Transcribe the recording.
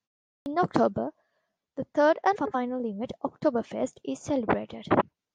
In October, the third and final event, Oktoberfest, is celebrated.